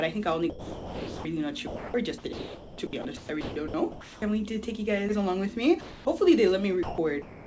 i think i only go really not sure or just today to be honest i really don't know can we take you guys along with me hopefully they let me record